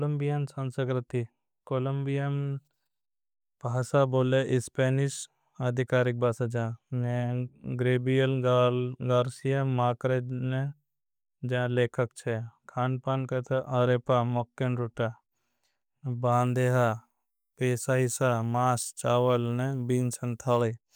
कोलम्बिया संसक्रति कोलम्बियान भासा बोले स्पेनिश। अधिकारिक भासा जाएं गार्सिया माकरेज जाएं जाएं लेखक। छें पान कहते हैं आरेपा मोक्केन रुटा बा न देहा पेशाईसा। मास चावल जाएं बींसन धलाई